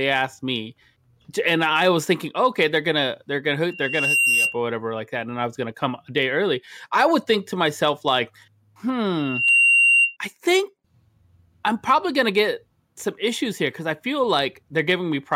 asked me, and I was thinking, okay, they're gonna they're gonna hook they're gonna hook me up or whatever like that, and I was gonna come a day early. I would think to myself like, hmm, I think I'm probably gonna get some issues here because I feel like they're giving me